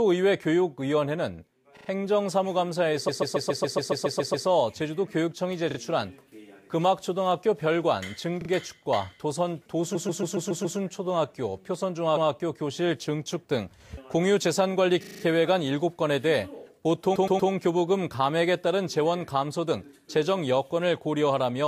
의회 교육위원회는 행정사무감사에서 제주도 교육청이 제출한 금학초등학교 별관 증개축과 도선 도순초등학교 표선중학교 교실 증축 등 공유 재산관리 계획안 7건에 대해 보통 교부금 감액에 따른 재원 감소 등 재정 여건을 고려하라며